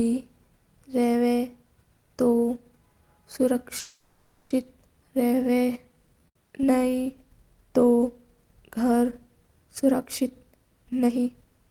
रवा तो आपणा गर बे सुरक्षित रवा और गर मा चोरी बे नइ